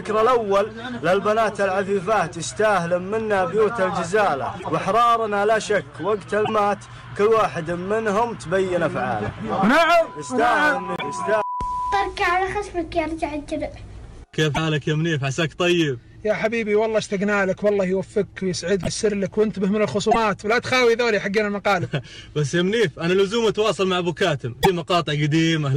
الأول للبنات العفيفات يستاهل منا بيوت الجزالة، وإحرارنا لا شك وقت المهمات كل واحد منهم تبين أفعاله. نعم. يستاهل منيف يستاهل. طرك على خصمك يرجع الجرع. كيف حالك يا منيف؟ عساك طيب؟ يا حبيبي والله اشتقنا لك والله يوفقك ويسعدك وييسر لك وانتبه من الخصومات ولا تخاوي ذولي حقين المقالب بس يا منيف انا لزوم اتواصل مع ابو كاتم مقاطع قديمه